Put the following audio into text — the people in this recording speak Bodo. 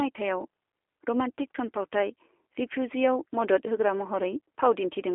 माइथायाव र'मान्टिक थुनफावथाय 'रिफ्युजी'आव मदद होग्रा महरै फाव दिन्थिदोंमोन।